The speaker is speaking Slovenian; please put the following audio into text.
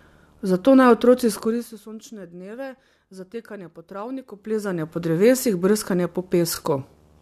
Zato naj otroci izkoristijo sončne dneve za tekanje po travniku, plezanje po drevesih, brskanje po pesku ...